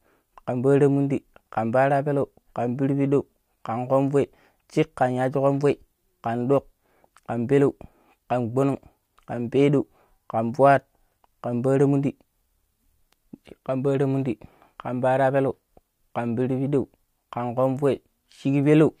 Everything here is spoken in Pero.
ƙan paramundi, ƙan pattirapeleu, ƙan pirpiɗou, ƙan ƙonvoi sheekkanyajikonvoi, ƙan ɗoƙ, ƙan peleu, kan gbonong, kan peeɗou, kan fuat, ƙan pattiramundi, kan pattiremundi ƙan pattirapeleu, kan pirbidau ƙan ƙonvoi, sheekpelau